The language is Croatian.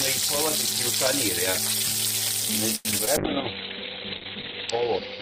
i polaziti u tanjir. Ja među vremenu ovo